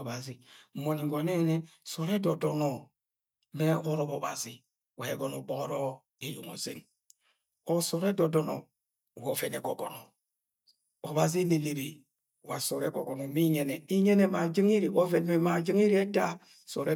obazi nboni ngono nne yẹnẹ so̱o̱d ẹdọdọnọ ma o̱ro̱bo ọbazi wa aye ego̱no̱ o̱gbo̱gọrọ eyeng ọzeng. Ga so̱o̱d e̱dẹ dọne wa ọven ẹgogono, ọbazi enenebe wa so̱o̱d egogono ma iyene. Iyene ma jeng oven ma je̱ng ere ye̱ eta sood